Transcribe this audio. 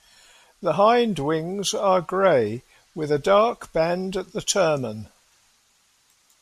The hindwings are grey with a dark band at the termen.